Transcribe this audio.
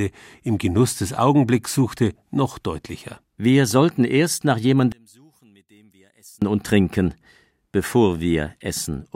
im Genuss des Augenblicks suchte, noch deutlicher. Wir sollten erst nach jemandem suchen, mit dem wir essen und trinken, bevor wir essen